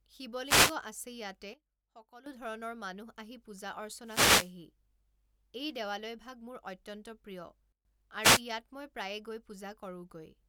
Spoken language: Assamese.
শিৱলিংগ আছে ইয়াতে সকলো ধৰণৰ মানুহ আহি পূজা অৰ্চনা কৰেহি এই দেৱালয়ভাগ মোৰ অত্যন্ত প্ৰিয় আৰু ইয়াত মই প্ৰায়ে গৈ পূজা কৰোঁগৈ